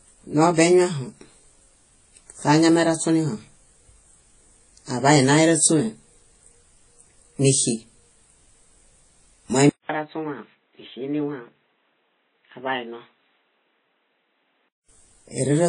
obeñuaho foañameraśuniho, aḃaina éraśuenixu, moimi baraśuwão níxi niwão, aḃaino.